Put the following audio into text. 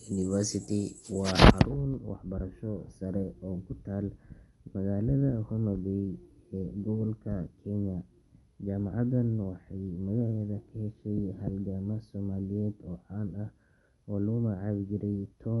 University waa xarun waxbarasho sare oo ku taal magaalada Homa Bay ee gobolka galbeedka Kenya. Jaamacaddan waxay magaceeda ka heshay halgamaa Soomaaliyeed oo caan ah oo lagu magacaabi jiray Tom